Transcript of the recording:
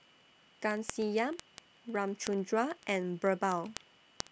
Ghanshyam Ramchundra and Birbal